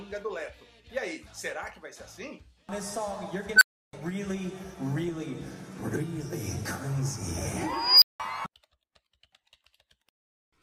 do Leto. E aí, será que vai ser assim? This song, you're gonna really, really, really crazy.